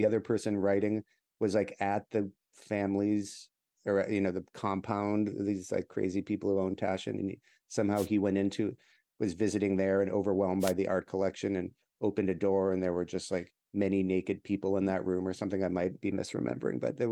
other person writing was like at the family's or you know the compound these like crazy people who own Taschen and he, somehow he went into was visiting there and overwhelmed by the art collection and opened a door and there were just like many naked people in that room or something I might be misremembering but there